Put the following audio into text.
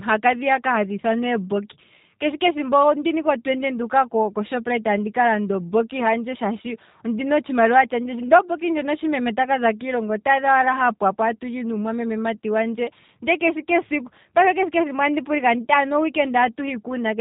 dhiya hadhi ithanwa eebokki, keshe ike ethimbo ondina ike otwenty handje nduuka koshopprite andika landa o bokki handje, shaashi ondina otshimaliwa tshandje, ndee obokki ndjono shi ngaa meme taka za kiilonga otaadha wala ha pwapo atuli nuumwameme mati wandje, ndeeke she ike seiku, ndele keshe ike esiku andi pula ike anditi nde ano oweekend atu hiko uunake